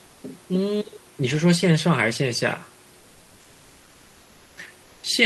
嗯，你是说线上还是线下？线